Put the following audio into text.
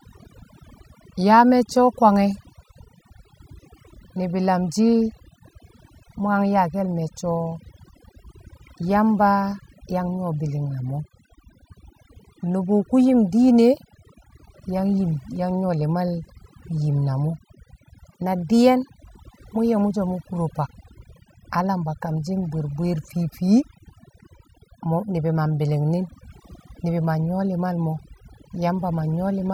Yaa me̱cce̱ o̱ kwange ni̱bi̱ lamshi mṵ yang yaa me̱cco yamba yang nyṵwo̱ bi̱li̱ng na mṵ nṵbṵ kṵ yim diin e̱ yang yim yang nyṵwo̱ li̱mal yim na mṵ e̱, na di̱ye̱n mṵ ye̱ mṵ so̱ mṵ FuroFak a lamba kamshi̱n bwi̱r- bwi̱r FiFi mu Ni̱bi̱ ma mbi̱li̱ngni̱ng, ni̱bi̱ ma myṵwo̱ li̱mal mo̱ yamba ma nyṵwo̱ limal